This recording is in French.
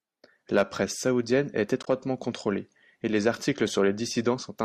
La presse saoudienne est étroitement contrôlée et les articles sur les dissidents sont